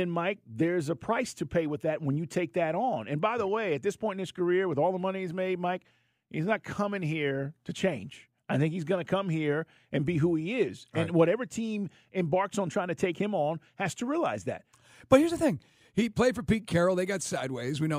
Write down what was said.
Mike, there's a price to pay with that when you take that on. And by the way, at this point in his career, with all the money he's made, Mike, he's not coming here to change. I think he's going to come here and be who he is. Right. And whatever team embarks on trying to take him on has to realize that. But here's the thing he played for Pete Carroll. They got sideways. We know